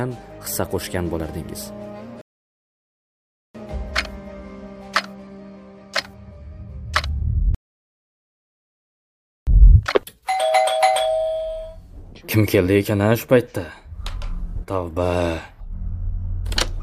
hissa qo'shgan bo'lardingiz kim keldi ekan shu paytda tavba